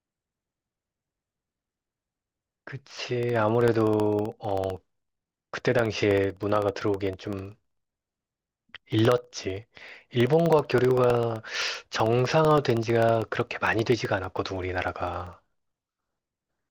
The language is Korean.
그치. 아무래도, 어, 그때 당시에 문화가 들어오기엔 좀 일렀지. 일본과 교류가 정상화된 지가 그렇게 많이 되지가 않았거든, 우리나라가.